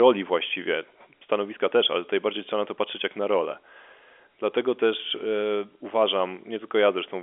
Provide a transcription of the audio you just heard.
roli właściwie, stanowiska też, ale tutaj bardziej trzeba na to patrzeć jak na rolę. Dlatego też y, uważam, nie tylko ja zresztą,